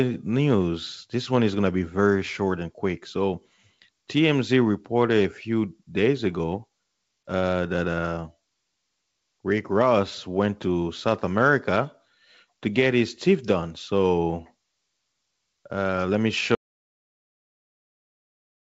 the news. This one is going to be very short and quick. So, TMZ reported a few days ago uh, that uh, Rick Ross went to South America to get his teeth done. So, uh, let me show